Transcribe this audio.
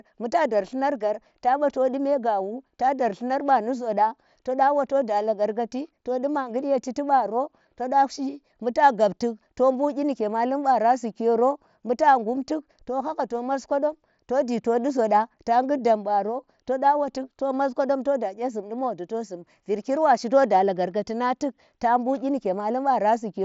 bu ta dar llunar ghar tu wato di me gawo dar llunar ba nu zoda to da wwa to da lagarkati to di ma ghud ye chiti ba ro, to dime gawu llunar ba nu zoda to da wwa to da la garkati to di ma ghud ye chiti ba no to dashi bu ta gabtiki, kyi ni ke malam bara zuki yoro ba tu ghum tik to hanga to mab kodo mi to ji to di zoda a ghud dam ba ro to da wutik to mas kodam to da kye zhumdi mukdi to zhumi virkir washi to da lagarkati na tik ta bu kyi ndike malum wara zhiki